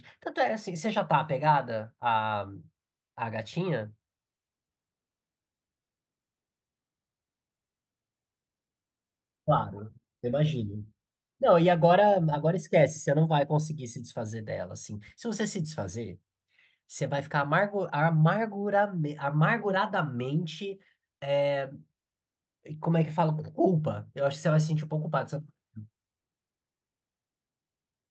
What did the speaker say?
Tanto é assim, você já tá apegada à, à gatinha? Claro, imagino. Não, e agora, agora esquece, você não vai conseguir se desfazer dela, assim. Se você se desfazer, você vai ficar amargo, amargurame- amarguradamente, é, como é que fala? Com Culpa. Eu acho que você vai se sentir um pouco culpado. Você-